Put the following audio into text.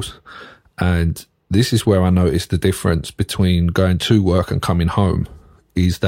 And this is where I noticed the difference between going to work and coming home is